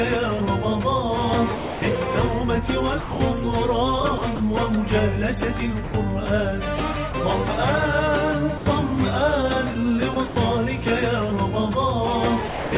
يا رمضان للتوبة والغفران ومجالسة القرآن ظمآن ظمآن لوصالك يا رمضان